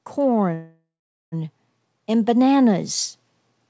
corn, and bananas.